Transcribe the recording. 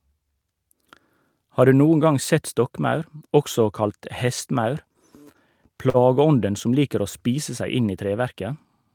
Har du noen gang sett stokkmaur, også kalt hestemaur, plageånden som liker å spise seg inn i treverket?